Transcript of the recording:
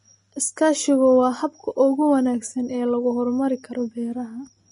Iskaashigu waa habka ugu wanaagsan ee lagu horumarin karo beeraha.